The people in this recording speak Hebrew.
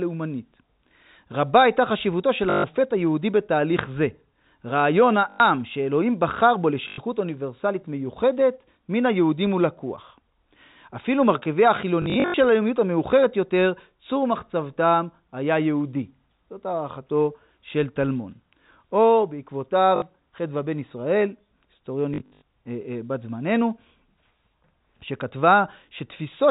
לאומנית. רבה הייתה חשיבותו של המופת היהודי בתהליך זה. רעיון העם שאלוהים בחר בו לשליחות אוניברסלית מיוחדת, מן היהודים הוא לקוח. אפילו מרכיביה החילוניים של הלאומיות המאוחרת יותר, צור מחצבתם היה יהודי. זאת הערכתו של טלמון. או בעקבותיו חדווה בן ישראל, היסטוריונית אה, אה, בת זמננו, שכתבה שתפיסות